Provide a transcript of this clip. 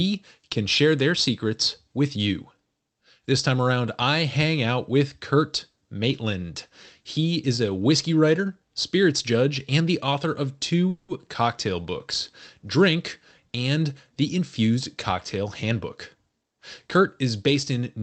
we can share their secrets with you. This time around, I hang out with Kurt Maitland. He is a whiskey writer, spirits judge, and the author of two cocktail books Drink and The Infused Cocktail Handbook. Kurt is based in